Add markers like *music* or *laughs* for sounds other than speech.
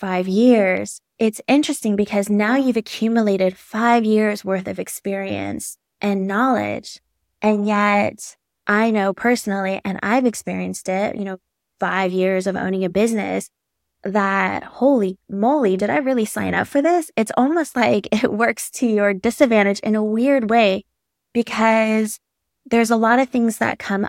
five years, it's interesting because now you've accumulated five years worth of experience and knowledge. And yet, I know personally, and I've experienced it, you know, five years of owning a business that holy moly, did I really sign up for this? It's almost like *laughs* it works to your disadvantage in a weird way because there's a lot of things that come